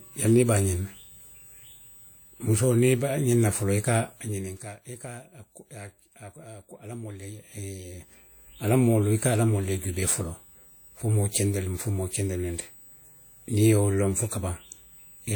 janniŋ i be a ňiniŋ na. musoo niŋ i be a ňiniŋ na foloo i ka a ňininkaa, i ka i ka, i ka, a, a la moolu a la moolu i ka a la moolu le juubee, foloo, fo moo kende loŋ fo moo kende loŋ i ti. Niŋ i ye wo loŋ fo kabaŋ, i ye